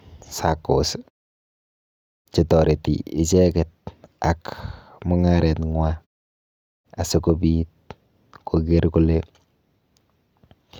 SACCOS chetoreti icheket ak mung'arenwa asikobit koker kole